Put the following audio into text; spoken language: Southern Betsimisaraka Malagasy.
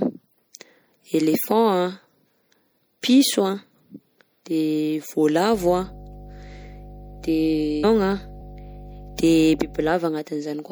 éléphant anh, piso anh, de voalavo, de lion-gna anh, de bibilava agnatin' izany koa.